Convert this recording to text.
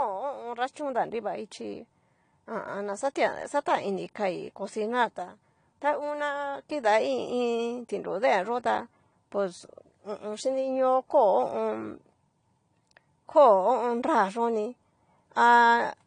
narachontan kidai chí, ha a an. na xati xatan ini kai cosinar tá, ta ngu na kidai i iin tinru deen yo'o tá, pus chiniño koo ho o on. koo nra yoni a